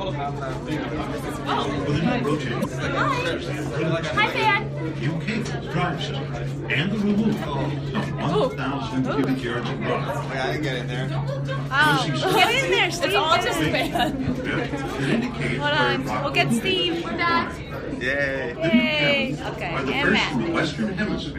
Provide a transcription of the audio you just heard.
new rotating Hi, fan. New cables, drive system, and the removal of 1,000 cubic yards of rock. Oh, I gotta get in there. Oh, get in there, Steve. It's all just fan. Hold on, we'll get Steve. Yay. Yay. Okay, and Matt. Western Hemisphere.